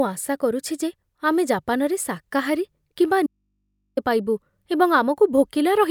ଆଶା କରୁଛି ଯେ ଆମେ ଜାପାନରେ ଶାକାହାରୀ କିମ୍ବା ପାଇବୁ ଏବଂ ଆମକୁ ଭୋକିଲା